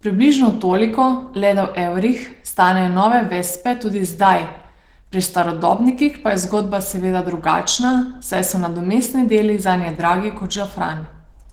Približno toliko, le da v evrih, stanejo nove vespe tudi zdaj, pri starodobnikih pa je zgodba seveda drugačna, saj so nadomestni deli zanje dragi kot žafran.